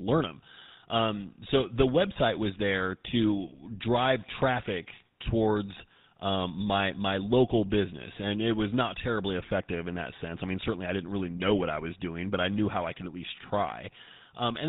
learn them. Um, so the website was there to drive traffic towards um, my my local business, and it was not terribly effective in that sense. I mean, certainly I didn't really know what I was doing, but I knew how I could at least try. Um, and